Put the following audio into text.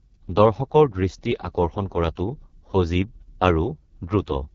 দৰ্শকৰ দৃষ্টি আকৰ্ষণ কৰাটো সজীৱ আৰু দ্ৰুত।